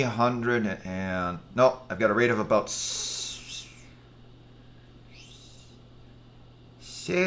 300 and, no, I've got a rate of about 6.5